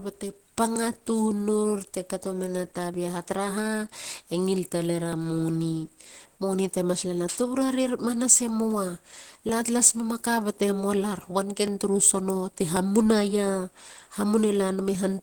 panga tunur te kato mena tabi a ha tara ha e ngil taler a moni. tuburare manasae moa la ta las meiema ka bate molar. wanken tru sono tti hamuna ia. hamune lanami han.